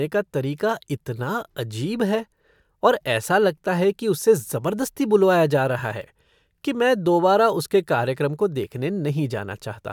का तरीका इतना अजीब है और ऐसा लगता है कि उससे जबरदस्ती बुलवाया जा रहा है कि मैं दोबारा उसके कार्यक्रम को देखने नहीं जाना चाहता।